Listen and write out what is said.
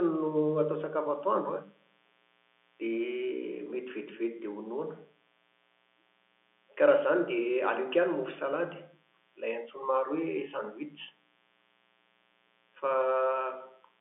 no atao sakafo antoandro an, dia mety vetivety dia ho noana. Ka raha izany dia aleoko ihany mofo salady, ilay antsoin'ny maro hoe sandwich. Fa